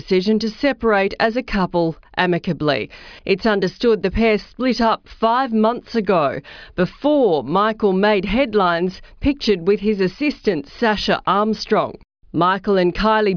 decision to separate as a couple amicably. It's understood the pair split up five months ago, before Michael made headlines pictured with his assistant Sasha Armstrong. Michael and Kylie